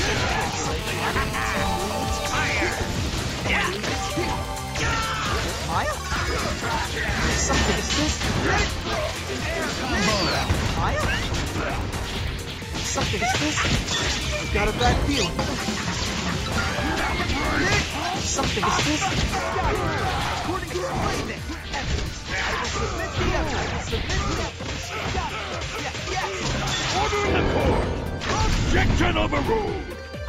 Something is this? Fire? Something is this? I've got a bad feeling. Something is this? According to Raven, evidence. I will submit the evidence. Submit the evidence. Yes. it. Yeah, yeah. the court. Objection overruled.